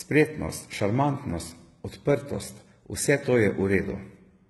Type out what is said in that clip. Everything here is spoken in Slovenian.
spretnost, šarmantnost, odprtost, vse to je v redu.